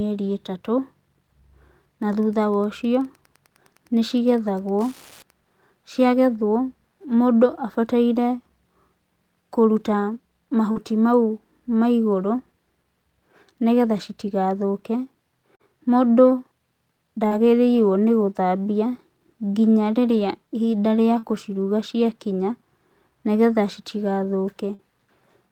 ĩtatũ, na thutha wa ũcio nĩcigethagwo. Ciagethwo, mũndũ abataire kũruta mahuti mau ma igũrũ nĩgetha citigathũke. Mũndũ ndagĩrĩirwo nĩ gũthambia kinya rĩrĩa ihinda rĩa kũciruga ciakinya nĩgetha citigathũke.